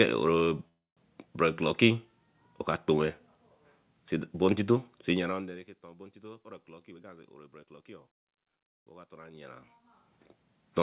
bre-clocki aka kpenwe seen intito see yoron oden see ton intito Ore-clocki eka torra yearah